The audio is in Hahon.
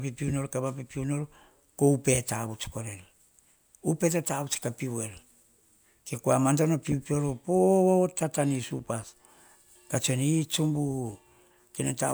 piupiu ka vapipiuv ko upe tavuts korair, upe to tavuts ka piuver ke kua mandono a piuvu peor vo pe tatanis upas ke kua tsuene tsumbu kene tavuts